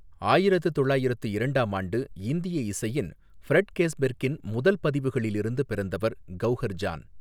ஆயிரத்து தொள்ளாயிரத்து இரண்டாம் ஆண்டு இந்திய இசையின் ஃப்ரெட் கேஸ்பெர்க்கின் முதல் பதிவுகளில் இருந்து பிறந்தவர் கௌஹர் ஜான்.